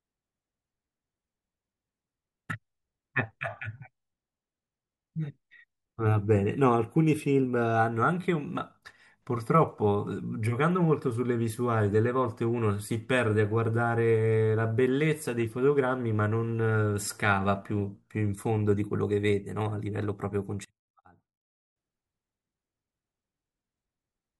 Va bene, no, alcuni film hanno anche un... ma purtroppo, eh, giocando molto sulle visuali, delle volte uno si perde a guardare la bellezza dei fotogrammi, ma non eh, scava più, più in fondo di quello che vede, no? A livello proprio concettuale.